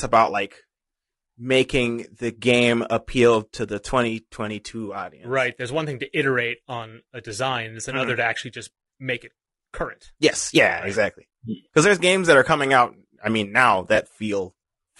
about like making the game appeal to the 2022 audience right there's one thing to iterate on a design there's another mm-hmm. to actually just make it current yes yeah right? exactly because mm. there's games that are coming out i mean now that feel